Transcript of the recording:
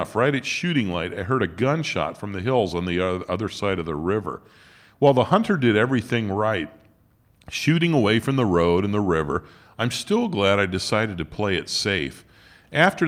right at shooting light, I heard a gunshot from the hills on the other side of the river. While the hunter did everything right, shooting away from the road and the river, I'm still glad I decided to play it safe. After